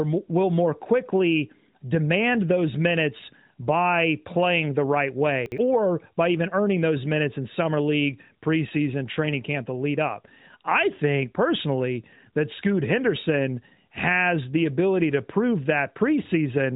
will more quickly demand those minutes by playing the right way or by even earning those minutes in summer league, preseason, training camp to lead up. I think personally that Scoot Henderson has the ability to prove that preseason